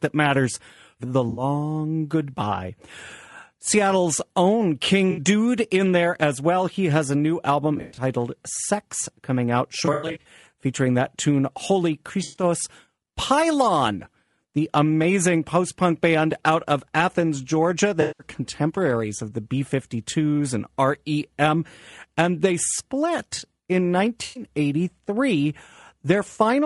That Matters The Long Goodbye. Seattle's own King Dude in there as well. He has a new album entitled Sex coming out shortly, featuring that tune Holy Christos Pylon the amazing post punk band out of Athens, Georgia. They contemporaries of the B 52s and REM, and they split in 1983. Their final